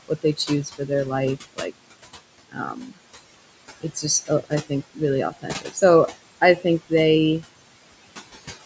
what they choose for their life like um it's just uh, i think really authentic so i think they